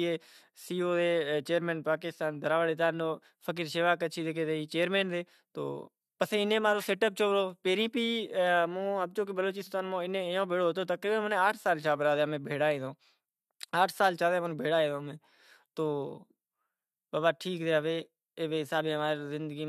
پسے بئے ٹے منٹ بیشے وڑے ٹیم پیریڈ ہوئے تو زانڑو پڑے واپسی ائیں باراتی زکو ہتو کافی وسارا نیہرے گیا باہر تو ایئاں نیں آہستے آہستے روانو کریو تو موں ماں ری لاڈی روتی روتی آوی تو ڈوشیں تو شوں ویواہ تھے تو ویواہ ماں